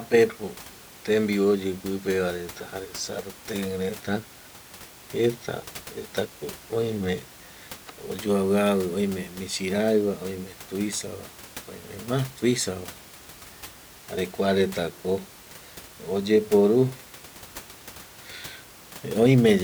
Yapepo tembiu oyi pipeva reta jare sarten reta jeta retako, oime oyoaviavi, oime misiraiva, oime tuisava, oima matuisava jare kuaretako oyeporu oimeyave